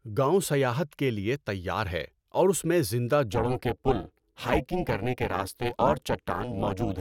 گاؤں سیاحت کے لیے تیار ہے اور اس میں زندہ جڑوں کے پل، ہائکنگ کرنے کے راستے اور چٹان موجود